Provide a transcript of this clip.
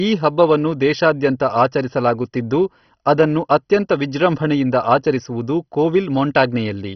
ಈ ಹಬ್ಬವನ್ನು ದೇಶಾದ್ಯಂತ ಆಚರಿಸಲಾಗುತ್ತಿದ್ದು, ಅದನ್ನು ಅತ್ಯಂತ ವಿಜೃಂಭಣೆಯಿಂದ ಆಚರಿಸುವುದು ಕೋವಿಲ್ ಮೊಂಟಾಗ್ನೆಯಲ್ಲಿ.